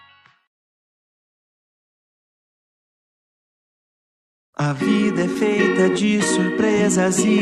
A vida é feita de surpresas e